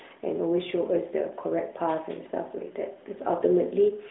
and always show us the correct path and stuff like that cause ultimately